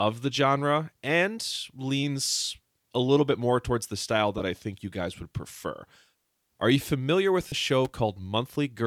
of the genre and leans a little bit more towards the style that I think you guys would prefer. Are you familiar with a show called Monthly